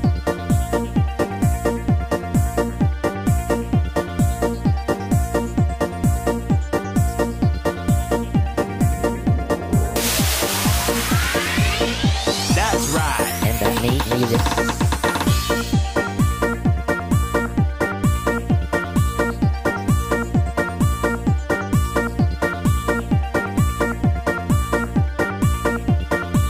use it.